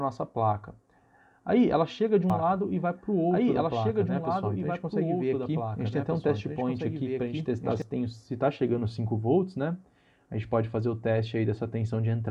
nossa placa. Aí ela chega de um lado e vai para o outro da placa, né, pessoal? Então a gente consegue ver aqui, a gente tem até um test point aqui para a gente testar se está chegando 5 volts, né? A gente pode fazer o teste aí dessa tensão de